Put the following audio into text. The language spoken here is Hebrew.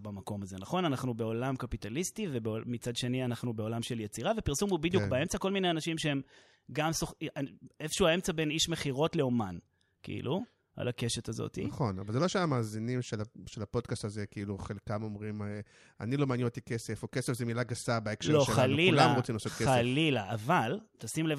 במקום הזה, נכון? אנחנו בעולם קפיטליסטי, ומצד שני אנחנו בעולם של יצירה, ופרסום הוא בדיוק כן. באמצע, כל מיני אנשים שהם גם סוח... איפשהו האמצע בין איש מכירות לאומן, כאילו, על הקשת הזאת. נכון, אבל זה לא שהמאזינים של, של הפודקאסט הזה, כאילו, חלקם אומרים, אה, אני לא מעניין אותי כסף, או כסף זה מילה גסה בהקשר לא, שלנו, חלילה, כולם רוצים לעשות חלילה, כסף. לא, חלילה, חלילה, אבל, תשים לב